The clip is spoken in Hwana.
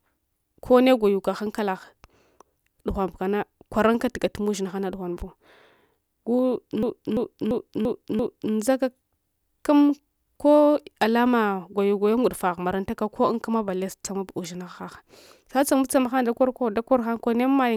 konne gwayuka hankalagh dughan kankwarunka tugatma ushinghana dugh wanbu ngu ndzaka kum ko alama gwayugwaya ngdufagha maruntaka un kumah bale tsamub ushingha vltats amubtsamahang dakor hang ne unmay